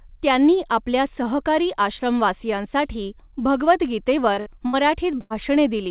त्यांनी आपल्या सहकारी आश्रमवासियांसाठी भगवद्गीतेवर मराठीत भाषणे दिली.